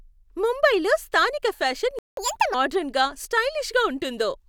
ముంబైలో స్థానిక ఫ్యాషన్ ఎంత మోడర్న్గా, స్టైలిష్గా ఉంటుందో.